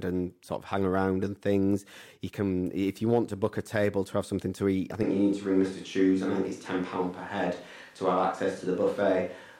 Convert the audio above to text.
and sort of hang around and things. You can, if you want to book a table to have something to eat, I think you need to ring Mr. Chu's, and I think it's £10 per head to have access to the buffet.